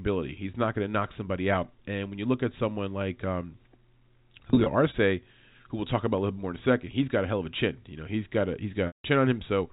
ability. He's not going to knock somebody out. And when you look at someone like um, Julio Arce, who we'll talk about a little bit more in a second, he's got a hell of a chin. You know, he's got a he's got chin on him. So